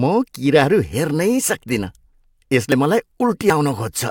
किराहरू हेर्नै सक्तिनँ, यसले मलाई उल्टी आउन खोज्छ।